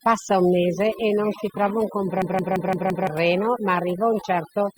Passa un mese e non si trova un compratore terreno ma arriva un certo